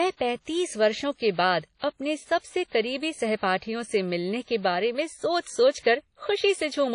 मैं पैंतीस वर्षों के बाद अपने सबसे करीबी सहपाठियों से मिलने के बारे में सोच सोच कर खुशी से झूम